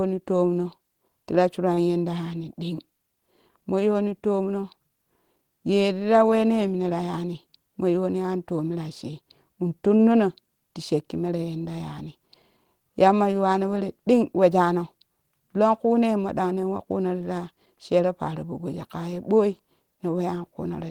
yoni tunno tira suran yeme da yani ɗing mo yoni tomno yerira wene nera yani mo yoni antomno tashi in tunnono ti shekki mele yene ra yani yamma yuwano were ɗing wojano lonkune moɗan nen wekuno tita sheroo paroo po goji kaye ɓoi ne weyan kuuno ri